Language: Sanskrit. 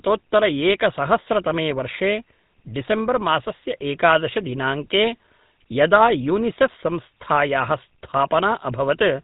वर्षे डिसेम्बर् मासस्य एकादश दिनाङ्के यदा यूनिसेफ़् संस्थायाः स्थापना अभवत्